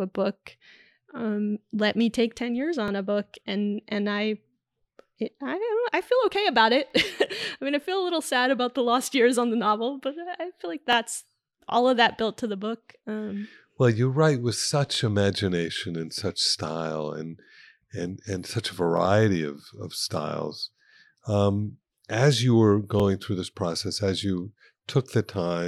a book um, let me take ten years on a book, and and I it, I don't know, I feel okay about it. I mean, I feel a little sad about the lost years on the novel, but I feel like that's all of that built to the book. Um, well, you write with such imagination and such style and and and such a variety of of styles. Um, as you were going through this process, as you took the time,